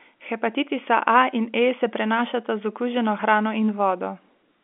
Hepatitisa A in E se prenašata z okuženo hrano in vodo.